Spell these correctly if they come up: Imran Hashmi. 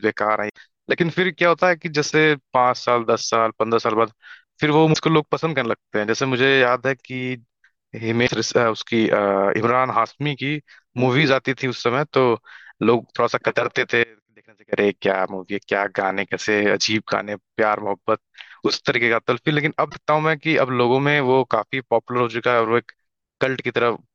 बेकार है लेकिन फिर क्या होता है कि जैसे पाँच साल दस साल पंद्रह साल बाद फिर वो को लोग पसंद करने लगते हैं जैसे मुझे याद है कि हिमेश रेश- अ, उसकी अ, इमरान हाशमी की मूवीज हम्म। आती थी उस समय तो लोग थोड़ा सा कतरते थे रहे क्या मूवी है क्या गाने कैसे अजीब गाने प्यार मोहब्बत उस तरीके का तल्फी लेकिन अब देखता हूँ मैं कि अब लोगों में वो काफी पॉपुलर हो चुका है और वो एक कल्ट की तरह